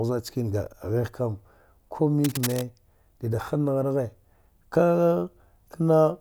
zidu ndkana ghe ghe es kam, ku mikeni dida hnaragha ka, kana